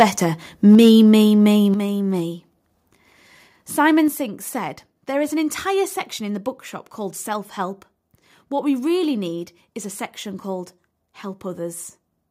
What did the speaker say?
better. Me, me, me, me, me. Simon Sinek said, There is an entire section in the bookshop called self help. What we really need is a section called help others.